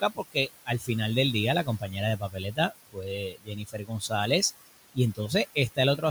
porque al final del día la compañera de papeleta fue Jennifer González. Y entonces está el otro